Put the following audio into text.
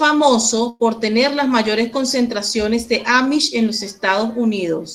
famoso por tener las mayores concentraciones de amish en los Estados Unidos.